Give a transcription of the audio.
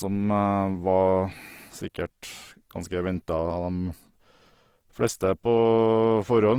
Som var sikkert ganske venta av dem fleste på forhånd.